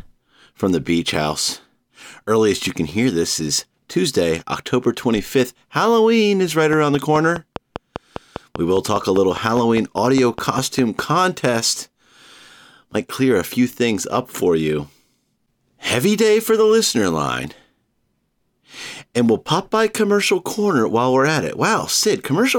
from the beach house. Earliest you can hear this is Tuesday, October 25th. Halloween is right around the corner. We will talk a little Halloween audio costume contest. Might clear a few things up for you. Heavy day for the listener line and we'll pop by Commercial Corner while we're at it. Wow, Sid, Commercial